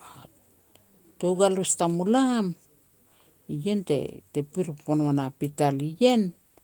a tou galus tamulam, ien te pir pon ua na pital ien,